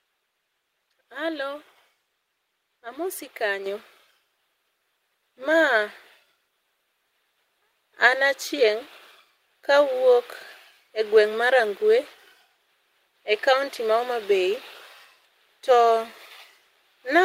Achieng' : Hello, amosi kanyo, ma an Achieng' kawuok e gweng' ma Rangwe, e kaonti ma Homabay to